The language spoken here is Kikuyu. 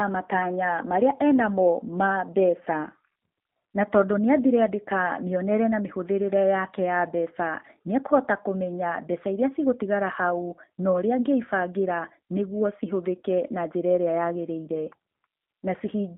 matanya marĩa ena mo ma mbeca. Na tondũ nĩ ambire andĩka mĩonere na mĩhũthĩrĩre yake ya mbeca nĩekuhota kũmenya mbeca irĩa cigũtigara hau na ũrĩa angĩibangĩra nĩguo cihũthĩke na njĩra ĩrĩa yagĩrĩire na cihingie